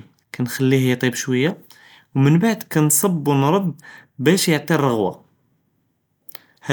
כּנְחַלִיה יְטִיבּ שׁוִויא ו מן בְּעְד כּנְצֹבּ ו נְרְבּ בּאש יְעְטִי לרְגוּה, האדא